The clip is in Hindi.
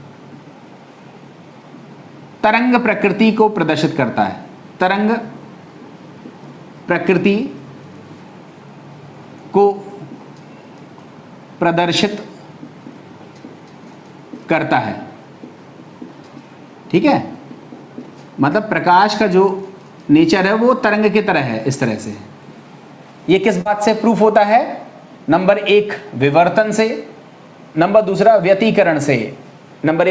तरंग प्रकृति को प्रदर्शित करता है तरंग प्रकृति को प्रदर्शित करता है ठीक है मतलब प्रकाश का जो नेचर है वो तरंग की तरह है इस तरह से ये किस बात से प्रूफ होता है नंबर एक विवर्तन से नंबर दूसरा व्यतीकरण से नंबर